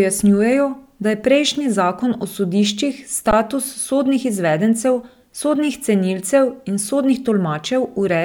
pojasnjujejo, da je prejšnji zakon o sodiščih status sodnih izvedencev, sodnih cenilcev in sodnih tolmačev